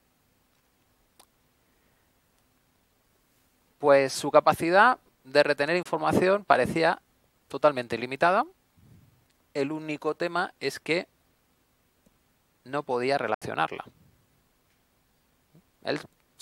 Pues su capacidad de retener información parecía totalmente limitada. El único tema es que no podía relacionarla. Él